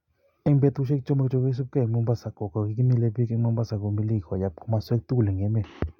En petusiek somok che koisip ke en Mombasa Kogigimile pig en Mombasa komilik koyap komoswek tugul en Emet.